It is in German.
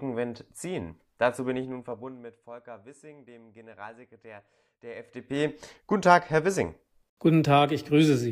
Rückenwind ziehen? Dazu bin ich nun verbunden mit Volker Wissing, dem Generalsekretär der FDP. Guten Tag, Herr Wissing. Guten Tag, ich grüße Sie.